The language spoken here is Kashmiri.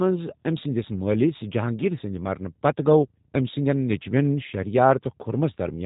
منٛز أمۍ سٕنٛدِس مٲلِس، جہانٛگیٖر سٕنٛدِ مرنہٕ پتہٕ گوٚو أمۍ سٕنٛدٮ۪ن نیٚچوٮ۪ن، شہریار تہٕ خُرَمس درمِیان